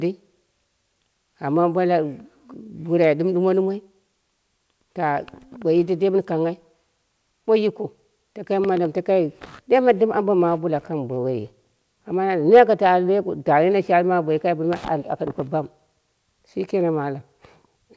amma bo lar burai ɗɨm ɗumo ɗumoi, ta woi ri tedei mɨn kanghai, takai mɨ malomu takai memma dɨm ambo mabsu bɨla wun kang bo woiyi amma me aka to le ta nene sha ni ma bo woi kai bɨnmaiyin duko bam shikenan malam